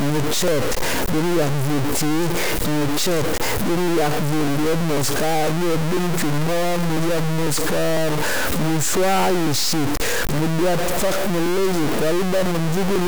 mu chet ɗimu yak vurtii mu chet ɗimu yak vur ɓi mop moskar ɗe mop ɗi mu ki mu mwan mu yak moskar mu shwa yi shit ɗi mu ɗwat pak mule yi kwalbla mu nji kuni